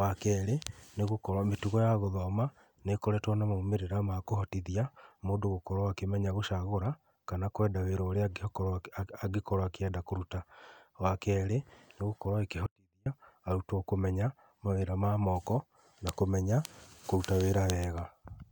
wa keri mitugo ya gũthoma nĩ gĩkoretwo na ũhoro wa kũhotithia mũndũ akĩhota gũchagũra kana kũmenya wĩra ũrĩa angĩenda kũruta wa keri nĩ gũkorwo ĩkĩhotithia arutwo kũmenya mawĩra ma moko na kũmenya kũruta wĩra wega.